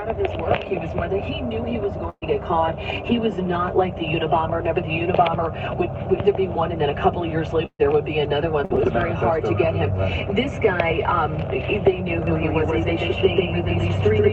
of his work. He was whether he knew he was going to get caught. He was not like the Unabomber. Remember, the Unabomber would, would there be one, and then a couple of years later there would be another one. So it was very hard to get him. This guy, um, they knew who he was. They they, they released three different